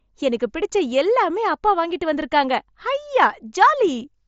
எனக்கு பிடிச்ச எல்லாமே அப்பா வாங்கிட்டு வந்திருக்காங்க ஐயா ஜாலி!